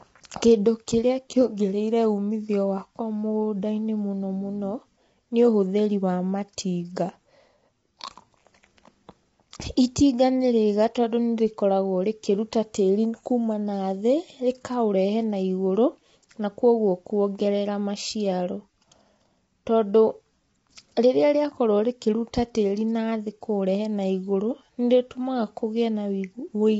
kĩndũ kĩrĩa kĩongereire ũmithio wakwa mugunda-inĩ mũno mũno nĩũhũthĩri wa matinga, itinga nĩriega, tondũ nĩrikoragwo rĩkĩrũta tĩri kũma na thĩ rĩkaũrehe na igũrũ na kogũo kũongerera maciaro. Tondũ rĩrĩa rĩakorwo rĩkĩrũta tĩri na thĩ kũũrehe na igũrũ nĩrĩtũmaga kũgĩe na